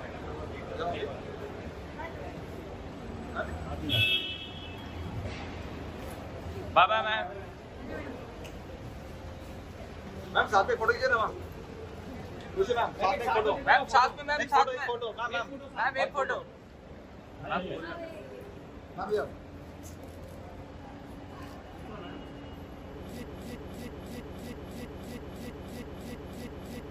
बाबा ma'am ma'am साथ में photo कीजिए ना मुझे मैम साथ में फोटो मैम साथ में मैम साथ में फोटो मैम मैम एक फोटो मैम भैया